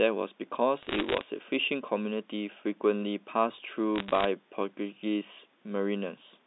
that was because it was a fishing community frequently pass through by Portuguese mariners